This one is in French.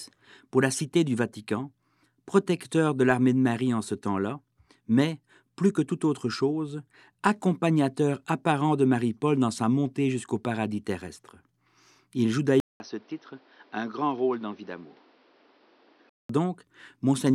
pour la Cité du Vatican, protecteur de l'armée de Marie en ce temps-là, mais, plus que toute autre chose, accompagnateur apparent de Marie-Paul dans sa montée jusqu'au paradis terrestre. Il joue d'ailleurs à ce titre un grand rôle dans Vie d'amour. Or donc, monseigneur